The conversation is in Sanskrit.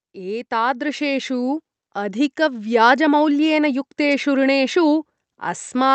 एतादृशेषु अधिकव्याजमौल्येन युक्तेषु ऋणेषु अस्माकं